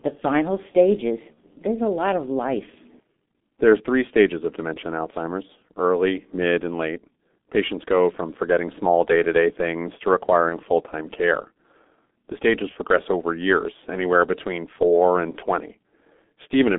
the final stages, there's a lot of life. There's three stages of dementia and Alzheimer's early, mid, and late. Patients go from forgetting small day to day things to requiring full time care. The stages progress over years, anywhere between 4 and 20. Stephen had